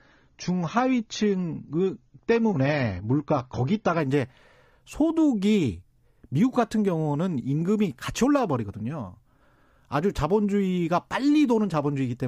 중하위층 때문에 물가 거기다가 이제 소득이 미국 같은 경우는 임금이 같이 올라와 버리거든요. 아주 자본주의가 빨리 도는 자본주의이기